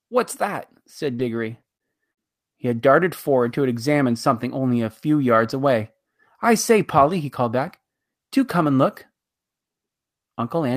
what's that? said Diggory. He had darted forward to examine something only a few yards away. I say, Polly, he called back, do come and look. Uncle